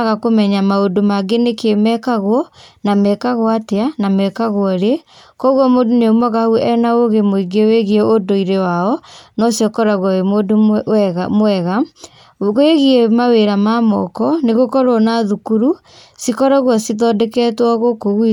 kũmenya maũndũ mangĩ nĩkĩĩ mekagwo na mekagwo atĩa mekagwo rĩ koguo mũndũ nĩaumaga hau ena ũgĩ mũingĩ wĩgiĩ ũndũire wao na ũcio ũkoragwo ũrĩ ũndũ mwega. Wĩgie mawĩra ma moko nĩgũkoragwo na cukuru cikoragwo cithondeketwo gũkũ